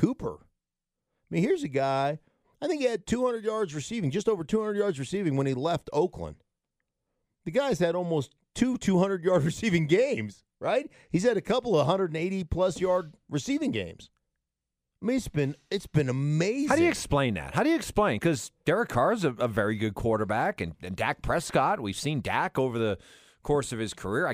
Cooper. I mean, here's a guy. I think he had 200 yards receiving, just over 200 yards receiving when he left Oakland. The guy's had almost two 200 yard receiving games, right? He's had a couple of 180 plus yard receiving games. I mean, it's been it's been amazing. How do you explain that? How do you explain? Because Derek Carr a, a very good quarterback, and, and Dak Prescott. We've seen Dak over the course of his career. I